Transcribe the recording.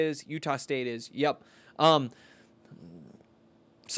is Utah State is. Yep. Um, so